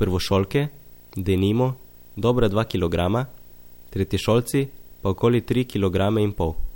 Prvošolke, denimo, dobra dva kilograma, tretješolci pa okoli tri kilograme in pol.